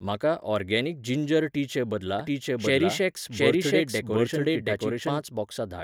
म्हाका organic ginger टीचे बदला चेरीशएक्स बर्थडे डेकॉरेशन किटाचीं पांच बॉक्सां धाड